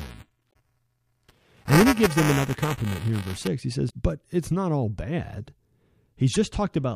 And then he gives them another compliment here in verse 6. He says, But it's not all bad. He's just talked about